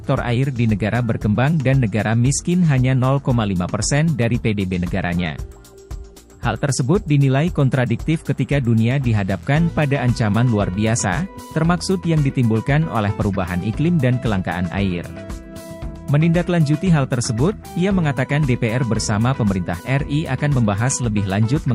air di negara berkembang dan negara miskin hanya 0,5 persen dari PDB negaranya. Hal tersebut dinilai kontradiktif ketika dunia dihadapkan pada ancaman luar biasa, termaksud yang ditimbulkan oleh perubahan iklim dan kelangkaan air. Menindaklanjuti hal tersebut, ia mengatakan DPR bersama pemerintah RI akan membahas lebih lanjut